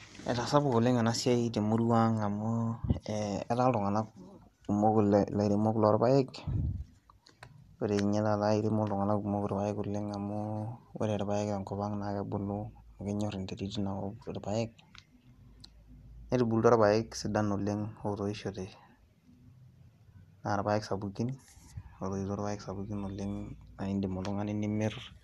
Etasapuka oleng' enasiai temuruang' amuu eeh etaa iltung'ana kumok ilairemok lorpaek, ore ninye taata eiremo iltung'anak kumok irpaek oleng' amu ore irpaek tenkopang' naakebuluu naakenyorr enterit einakop irpaek netubulutua irpaek sidan oleng ootoishote, naarpaek sapukin otoito irpaek sapukin oleng' naaindim oltung'ani nimirr